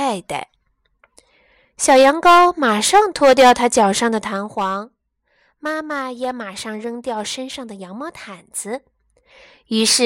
袋袋。小羊羔马上脱掉它脚上的弹簧，妈妈也马上扔掉身上的羊毛毯子。于是，